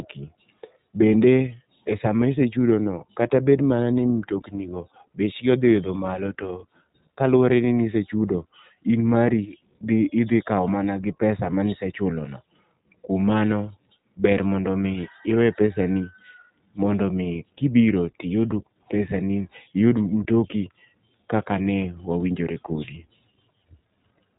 Bende e sama isechudo no kata bed mana ni mtokni go bech gi odhi idho malo kaluwore ni ne isechudo in mari dhi idhi kawo mana gi pesa mani sechulko no. Kuom mano, ber mondo mi iwe pesa ni mondi mi kibiro tiydu pesa ni iyud mtoki kaka ne wawinjore kodi